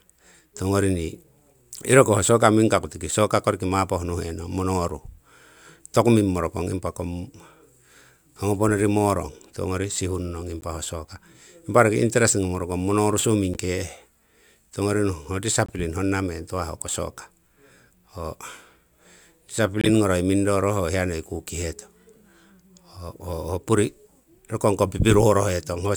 Tiwongori nii iro ko ho soccer mingkaku tiki soccer koriki mapoh nuhenong monoruh, toku mingmoro kong impa hongoponori morong tungori sihung nong impa ho soccer. Impa roki interest ngomorokong monorusu mingke'he. Tiwongori nohungong discipline honna meng tuhah ho soccer, discipline ngoroi mingroro ho hiya nei kukihetong. Ho puri rokong ko puri pipiruho toworohetong,